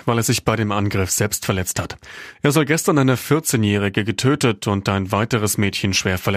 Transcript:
weil er sich bei dem Angriff selbst verletzt hat. Er soll gestern eine 14-Jährige getötet und ein weiteres Mädchen schwer